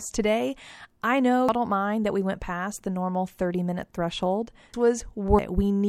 today. I know don't mind that we went past the normal 30 minute threshold. was worth it. We